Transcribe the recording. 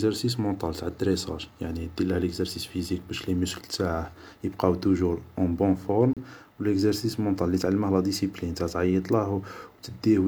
اكزارسيس مونطال تاع دريساج يعني ديرله ليكزارسيس فيزيك باش لي موسكل تاعه يبقاو توجور اون بون فورم و ايكزارسيس مونطال لي تعلمه لا ديسيبلين تاع تعيطله و تديه و